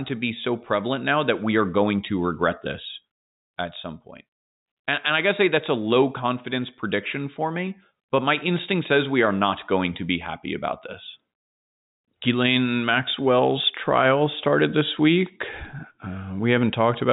to be so prevalent now that we are going to regret this at some point. And, and I gotta say, that's a low confidence prediction for me, but my instinct says we are not going to be happy about this. Ghislaine Maxwell's trial started this week. Uh, we haven't talked about